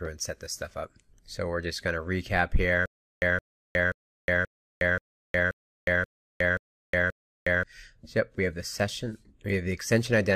and set this stuff up. So we're just going to recap here. So yep, we have the session, we have the extension